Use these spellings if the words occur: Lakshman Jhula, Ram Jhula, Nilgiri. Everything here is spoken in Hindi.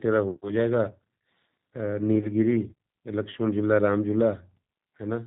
तेरा हो हो जाएगा अ, नीलगिरी लक्ष्मण झूला राम झूला है ना